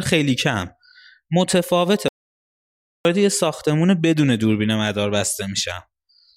خیلی کم متفاوته وارد یه ساختمون بدون دوربین مدار بسته میشم